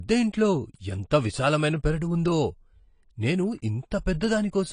అద్దె ఇంట్లో ఎంత విశాలమైన పెరడు ఉందో, నేను ఇంత పెద్ద దానికోసం